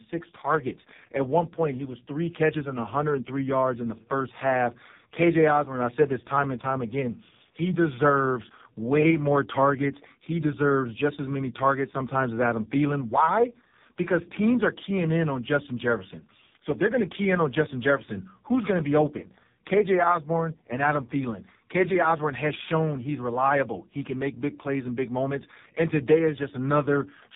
six targets. At one point, he was three catches and 103 yards in the first half. KJ Osborne, I said this time and time again, he deserves way more targets. He deserves just as many targets sometimes as Adam Thielen. Why? because teams are keying in on Justin Jefferson. So if they're going to key in on Justin Jefferson, who's going to be open? KJ Osborne and Adam Thielen. KJ Osborne has shown he's reliable. He can make big plays in big moments. And today is just another